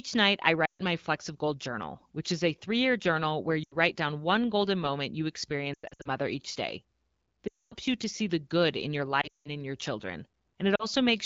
Each night, I write my Flecks of Gold journal, which is a three year journal where you write down one golden moment you experience as a mother each day. helps you to see the good in your life and in your children, and it also makes